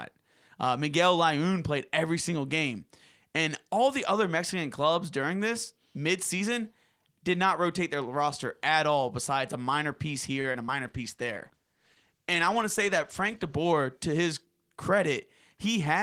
Uh, Miguel Layun played every single game. And all the other Mexican clubs during this mid-season did not rotate their roster at all, besides a minor piece here and a minor piece there. And I want to say that Frank DeBoer, to his credit, he has